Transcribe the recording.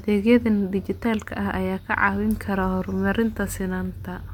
Adeegyada dijitaalka ah ayaa kaa caawin kara horumarinta sinnaanta.